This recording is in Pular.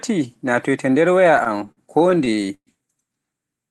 taati natoyta nder wayawal an, konde